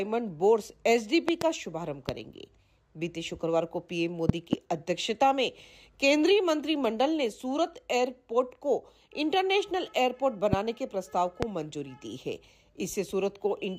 diamond bourse SDP का शुभारंभ करेंगे बीते शुक्रवार को पीएम मोदी की अध्यक्षता में केंद्रीय मंत्रिमंडल ने सूरत एयरपोर्ट को इंटरनेशनल एयरपोर्ट बनाने के प्रस्ताव को मंजूरी दी है इससे सूरत को